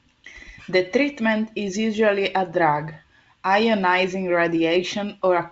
The treatment is usually a drug, ionizing radiation, or a